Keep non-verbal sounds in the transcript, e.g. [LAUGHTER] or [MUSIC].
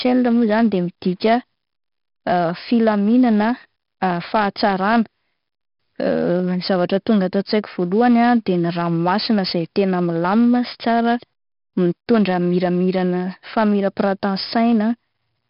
ciel mo zany de midika [HESITATION] filaminana ah, [HESITATION] fahatsarana, [HESITATION] ny zavatra tonga ato an-tsaiko voalohany ah de ny ranomasina izay tena milamina sy tsara, mitondra miramira-famirampiaratan'ny saina